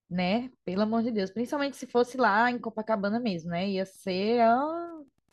né? Pelo amor de Deus. Principalmente se fosse lá em Copacabana mesmo, né? Ia ser, ó,